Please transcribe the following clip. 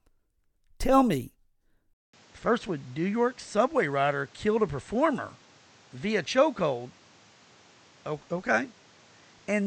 tell me first with New York subway rider killed a performer via chokehold. Okay. And